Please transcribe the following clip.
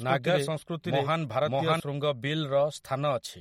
ନାଗା ସଂସ୍କୃତିରେ 'ମହାନ ଭାରତୀୟ ଶୃଙ୍ଗ ବିଲ୍' ର ସ୍ଥାନ ଅଛି ।